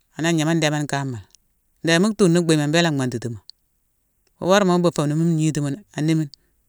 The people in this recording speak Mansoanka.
Hana gna ndéméne kaama lé, nderi mu tuuni buyima, mbéla mantitimo. Boroma mu beufoni moone ngnitimune, anémine,